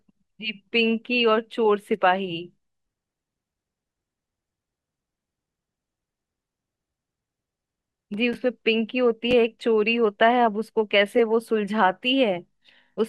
जी पिंकी और चोर सिपाही जी उसमें पिंकी होती है एक चोरी होता है अब उसको कैसे वो सुलझाती है उस